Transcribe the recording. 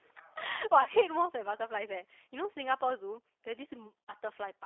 !wah! I hate moths and butterflies eh you know Singapore Zoo there's this m~ butterfly park